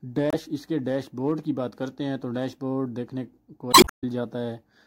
dash इसके dashboard की बात करते हैं तो डैशबोर्ड देखने को मिल जाता है